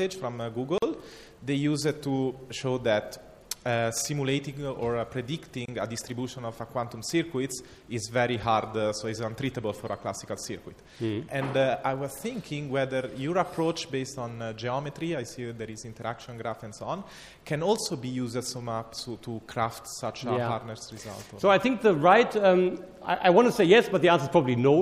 from uh, Google, they use it to show that uh, simulating or uh, predicting a distribution of a quantum circuits is very hard, uh, so it's untreatable for a classical circuit. Mm. And uh, I was thinking whether your approach based on uh, geometry, I see there is interaction graph and so on, can also be used some up so to craft such yeah. a hardness result. So I think the right, um, I, I want to say yes, but the answer is probably no.